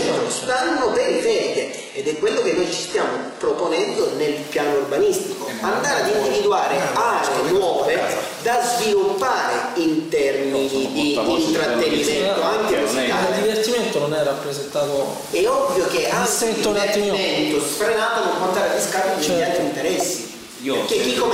centro, stanno periferiche ed è quello che noi ci stiamo proponendo nel piano urbanistico, eh, andare ad individuare aree nuove da sviluppare in termini di intrattenimento, anche musicale. Il divertimento non è rappresentato. È ovvio che anche il divertimento sfrenato non può andare a discapito degli altri certo. interessi io perché chi come